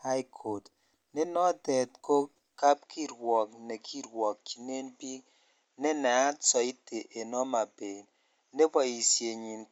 High Court ne notet ko kapkirwok nekirwokyinen biik nenayat soiti en Homa Bay ne boisienyin